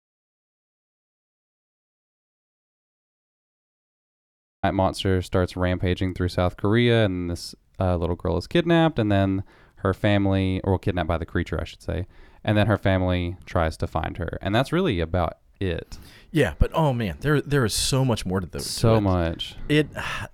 giant monster starts rampaging through South Korea, and this uh, little girl is kidnapped, and then her family, or kidnapped by the creature, I should say, and then her family tries to find her, and that's really about it. Yeah, but oh man, there there is so much more to this. So much. It,